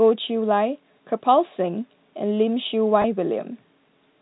Goh Chiew Lye Kirpal Singh and Lim Siew Wai William